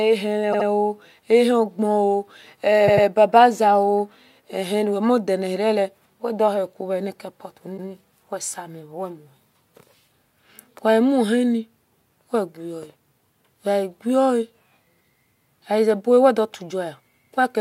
ehien ahigo babayo uwemodilerole wedahi conie put ni wesimiro wemuhie wuimuhini wevole weivole agizeba wdobwogev wedoka